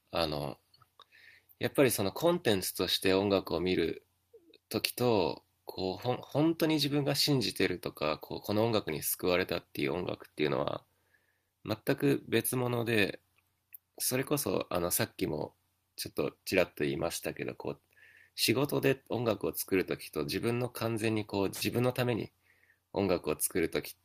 あの、やっぱりそのコンテンツとして音楽を見るときと、こう、ほん、本当に自分が信じてるとか、こう、この音楽に救われたっていう音楽っていうのは、全く別物で、それこそあのさっきもちょっとちらっと言いましたけどこう仕事で音楽を作るときと自分の完全にこう自分のために音楽を作るときっ